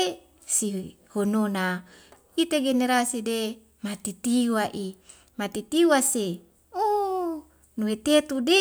ke' sihonona ite generasi de matitiwa i matitiwa si uu nuwetetu